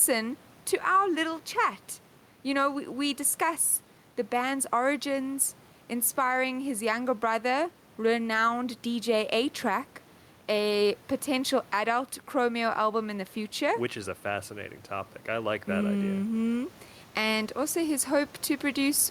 listen to our little chat. You know, we, we discuss the band's origins, inspiring his younger brother, renowned DJ A-Trak, a potential adult Chromeo album in the future. Which is a fascinating topic. I like that mm-hmm. idea. And also his hope to produce